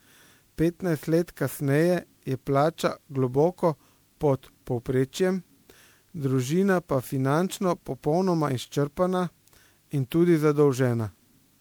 Petnajst let kasneje je plača globoko pod povprečjem, družina pa finančno popolnoma izčrpana in tudi zadolžena.